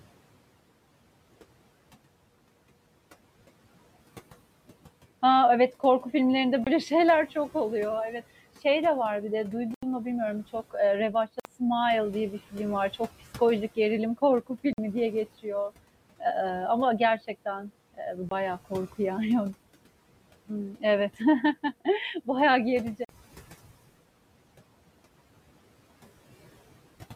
Ha, evet korku filmlerinde böyle şeyler çok oluyor. Evet. Şey de var bir de duydun mu bilmiyorum çok e, revaçta Smile diye bir film var. Çok psikolojik gerilim korku filmi diye geçiyor. E, e, ama gerçekten e, bayağı korku yani Hmm, evet. Bayağı gerici.